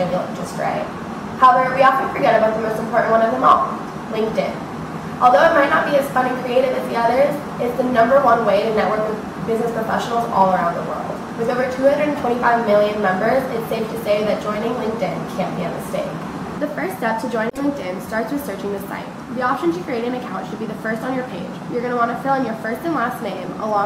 they look just right. However, we often forget about the most important one of them all, LinkedIn. Although it might not be as fun and creative as the others, it's the number one way to network with business professionals all around the world. With over 225 million members, it's safe to say that joining LinkedIn can't be a mistake. The first step to joining LinkedIn starts with searching the site. The option to create an account should be the first on your page. You're going to want to fill in your first and last name along